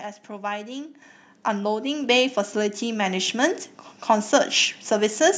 as providing unloading bay facility management concierge services